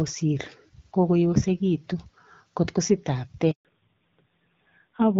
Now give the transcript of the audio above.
kokosiir, kokoyosekitu kot kosich tapteet.